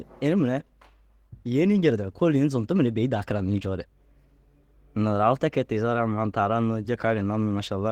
lu ini mire yêenii njire duro kôoli ini zuntu mire bêyi daa karanii ncoore. Naazire au te kee tiisoore mura unnu taara unnu jikaa ginna unnu mašalla